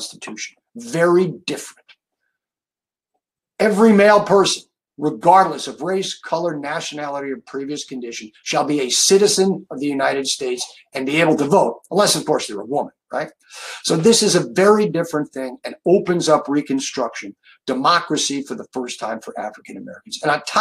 Constitution, very different. Every male person regardless of race, color, nationality, or previous condition, shall be a citizen of the United States and be able to vote, unless, of course, they're a woman, right? So this is a very different thing and opens up Reconstruction, democracy for the first time for African Americans. And on